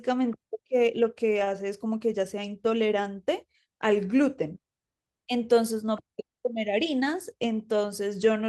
básicamente lo que, lo que hace es como que ella sea intolerante al gluten. Entonces no puede comer harinas, entonces yo no